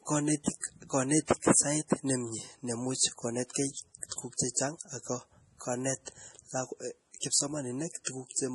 kanetik-kanetik sait ne miee nemuch konetkey tuguk chechang' ako konet kipsomaninik tuguk che